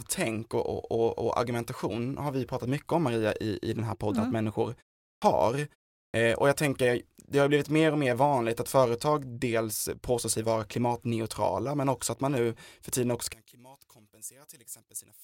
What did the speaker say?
tänk och, och, och, argumentation har vi pratat mycket om Maria i, i den här podden, mm. att människor har. Eh, och jag tänker, det har blivit mer och mer vanligt att företag dels påstår sig vara klimatneutrala, men också att man nu för tiden också kan klimatkompensera till exempel sina